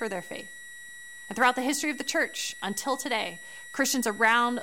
for their faith. And throughout the history of the church, until today, Christians around